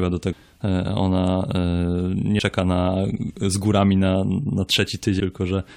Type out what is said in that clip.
do tego, E, ona e, nie czeka na, z górami na, na trzeci tydzień, tylko że